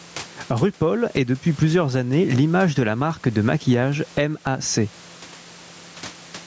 RuPaul est depuis plusieurs années l'image de la marque de maquillage M·A·C.